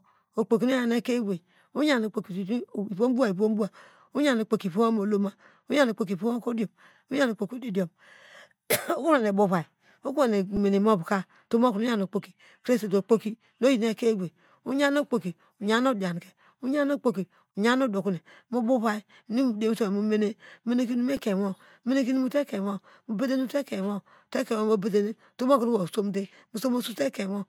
okpoki noyan oyan okpoki ivom odiom oyan okpoki ivom bow ivom bowa, oyan akpoki odi diom owene bo ovai okrowane mene imo phoka otom okonu oyin okpoki kresedo okpoki ojan